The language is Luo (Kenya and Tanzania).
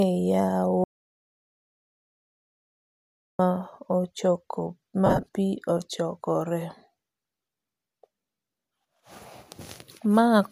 yaw ma pi ochokore. Ma